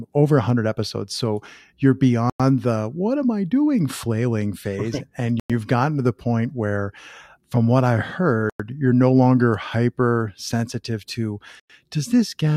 over hundred episodes, so you're beyond the "what am I doing" flailing phase, and you've gotten to the point where. From what I heard, you're no longer hypersensitive to does this guest